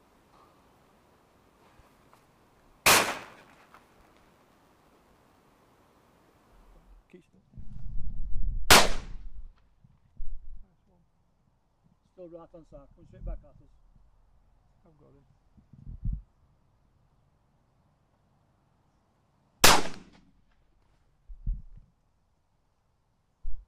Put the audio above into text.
East. Still right on side, come straight back at us. I've got him.